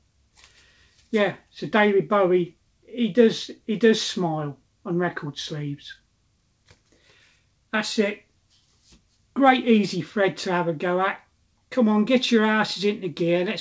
Yeah, so David Bowie, he does, he does smile on record sleeves. That's it. Great easy thread to have a go at. Come on, get your asses into gear. Let's